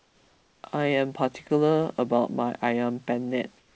I am particular about my Ayam Penyet